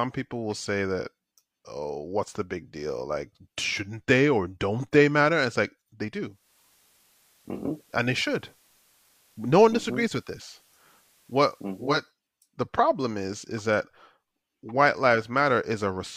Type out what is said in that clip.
some people will say that, oh, what's the big deal? Like, shouldn't they or don't they matter? And it's like they do, mm-hmm. and they should. No one mm-hmm. disagrees mm-hmm. with this. What mm-hmm. what the problem is is that White Lives Matter is a